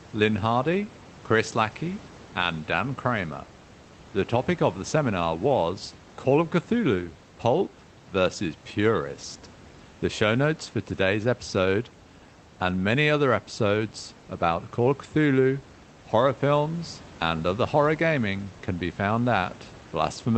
Lynne Hardy, Chris Lackey, and Dan Kramer. The topic of the seminar was Call of Cthulhu Pulp versus Purist. The show notes for today's episode and many other episodes about Call of Cthulhu, horror films, and other horror gaming can be found at